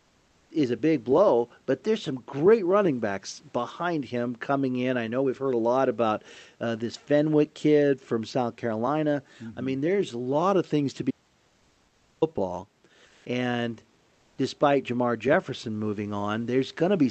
is a big blow, but there's some great running backs behind him coming in. I know we've heard a lot about uh, this Fenwick kid from South Carolina. Mm-hmm. I mean, there's a lot of things to be football. And despite Jermar Jefferson moving on, there's going to be